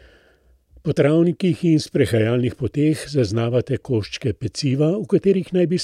Po travnikih in sprehajalnih poteh zaznavate koščke peciva, v katerih naj bi